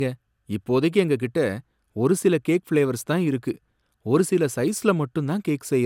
இப்போதைக்கு எங்ககிட்ட ஒருசில கேக் ஃபிளேவர்ஸ்தான் இருக்கு, ஒருசில சைஸ்ல மட்டும்தான் கேக்